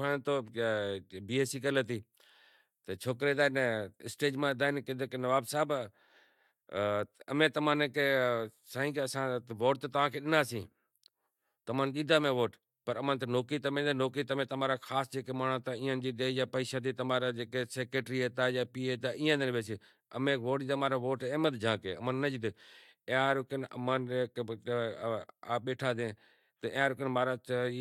تو بی ایس سی کرل ہتی تو سوکرو زائے اسٹیج ماتھے کہے نواب صاحب امیں تماں نیں کہے سائیں اساں تہ ووٹ تہ توہاں کھے ڈنا سیں پر اماں ناں نوکری تاں ناں زڑی نوکری تو تمارے مانڑاں نی ڈنی۔